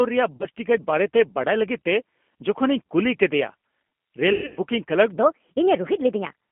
ᱨᱮᱭᱟᱜ bus ticket ᱵᱟᱨᱮᱛᱮ ᱵᱟᱰᱟᱭ ᱞᱟᱹᱜᱤᱫ ᱛᱮ ᱡᱚᱠᱷᱚᱱ ᱤᱧ ᱠᱩᱞᱤ ᱠᱮᱫᱮᱭᱟ ᱨᱮᱞ ᱳᱭᱮ ᱵᱩᱠᱤᱝ ᱠᱞᱟᱨᱠ ᱫᱚ ᱤᱧ ᱮ ᱨᱩᱦᱮᱫ ᱞᱤᱫᱤᱧᱟ